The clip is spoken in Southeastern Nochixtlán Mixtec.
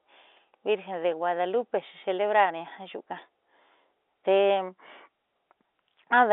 virgen de guadalupe xecelebrarña nyuuka te